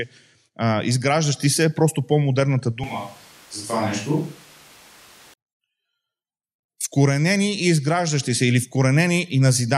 а, изграждащи се е просто по-модерната дума за това нещо. Вкоренени и изграждащи се, или вкоренени и назидани.